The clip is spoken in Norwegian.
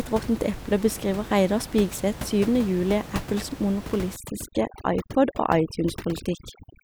"Et råttent eple" beskriver Reidar Spigseth 7. juli Apples monopolistiske iPod- og iTunes-politikk.